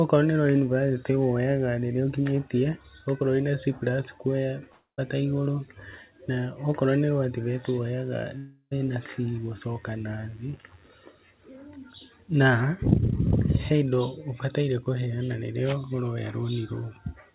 okorwo nĩ rwa yunibacĩti woyaga rĩrĩa ũkinyĩtie, okorwo wĩna C+ kuoya, kwambata igũrũ, na okorwo nĩ rwa TVET woyaga wĩna C gũcoka nathĩ. Na hena indo ũbatiĩ kũheana rĩrĩa ũroya rũni rũu